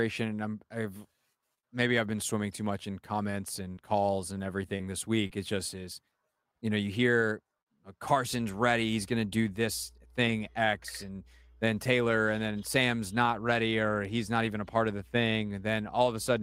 I'm, i've maybe i've been swimming too much in comments and calls and everything this week it just is you know you hear uh, carson's ready he's going to do this thing x and then taylor and then sam's not ready or he's not even a part of the thing and then all of a sudden